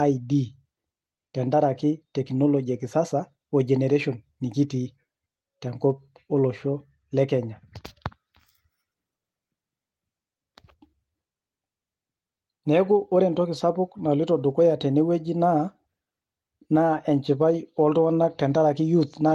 ID, tengaraki teknoloji ekisasa o generation nikitii te nkop elosho le Kenya. Neaku ore entoki sapuk oleng naloto dukuya teneweji naa enchipai ooltunganak tengaraki [cs[youth naa